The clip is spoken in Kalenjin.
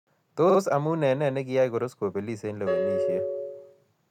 Tos'amu eng' nee ne kiyai koros kobelis eng' lewenisiet